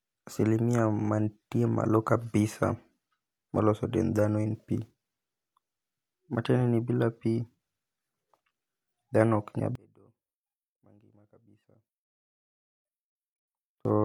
asilimia mantie malo kabisa malos dend dhano en pi. Matiende ni bila pi dhano ok nya bedo mangima kabisa. To